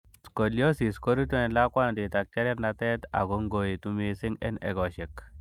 Scoliosis korutu en lakwantit ak cherernatet ako ngoitu missing en egosiek.